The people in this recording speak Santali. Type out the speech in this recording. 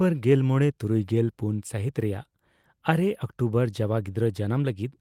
ᱜᱮᱞ ᱢᱚᱲᱮ ᱛᱩᱨᱩᱭᱜᱮᱞ ᱯᱩᱱ ᱥᱟᱦᱤᱛ ᱨᱮᱭᱟᱜ ᱟᱨᱮ ᱚᱠᱴᱳᱵᱚᱨ ᱡᱟᱣᱟ ᱜᱤᱫᱽᱨᱟᱹ ᱡᱟᱱᱟᱢ ᱞᱟᱹᱜᱤᱫ